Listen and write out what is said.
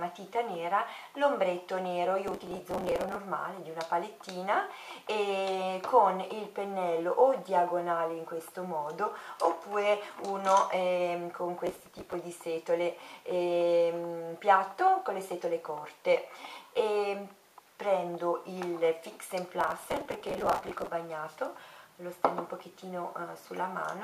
matita nera l'ombretto nero, io utilizzo un nero normale di una palettina e con il pennello o diagonale in questo modo oppure uno eh, con questo tipo di setole eh, piatto con le setole corte. E prendo il Fix and Plaster perché lo applico bagnato lo stendo un pochettino eh, sulla mano